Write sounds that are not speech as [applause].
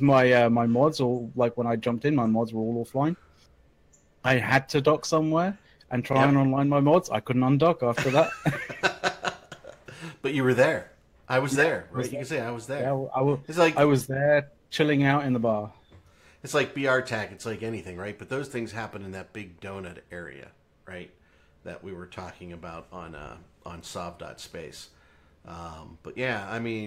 my uh, my mods all like when I jumped in, my mods were all offline. I had to dock somewhere and try yep. and online my mods. I couldn't undock after that. [laughs] [laughs] but you were there. I was there, right? Was you there. can say I was there. Yeah, I, I, it's like I was there chilling out in the bar it's like BR tag. it's like anything, right? But those things happen in that big donut area, right? That we were talking about on uh, on Sov.space. Um, but yeah, I mean,